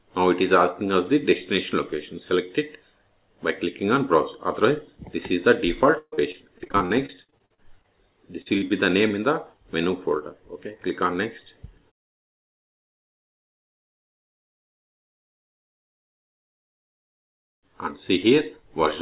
Now it is asking us the destination location. Select it by clicking on browse. Otherwise, this is the default location. Click on next. This will be the name in the menu folder. Okay, click on next. And see here, version